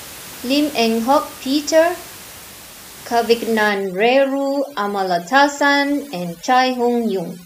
Lim Eng Hock Peter Kavignareru Amallathasan and Chai Hon Yoong